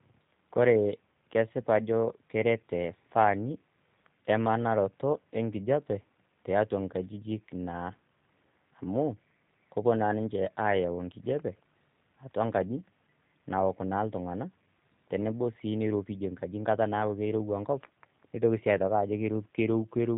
Ore kesipa ajo keret ifaani emanarato enkijape tiatua nkajijik amu kepuo ayau enkijape tenwbo niropijie enkaji nkata neaku kirowua enkop nitoki aaku